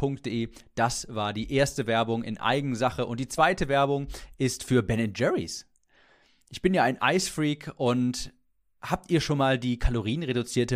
Das war die erste Werbung in Eigensache. Und die zweite Werbung ist für Ben Jerry's. Ich bin ja ein Eisfreak und habt ihr schon mal die kalorienreduzierte